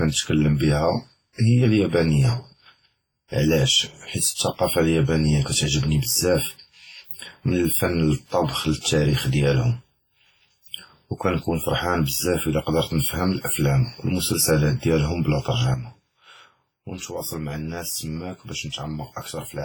קִנְתְכַּלֵם בִּיהָ הִי הַיַאפָּנִיָּה, עַלַאש? חִית הַתַּקַאפָה הַיַאפָּנִיָּה קִתְעַגְ'בְנִי בְזַאפ, מִן הַפֵּן לַטִּבְח לַתַּארִיח דִיַּלְהוּם, וְקִנְקוּן פַרְחָאן בְזַאפ אִלַא קִדְרְת נְפְהַם הַאֻפְלָּאם וְהַמְּסַלְסְלַאת דִיַּלְהוּם בְלָא תַּרְגְמָה, וְנִתְוַאסְל מַעַ הַנַּאס תַּמַאק בַּאש נִתְעַמְק אֲקְתַר פִי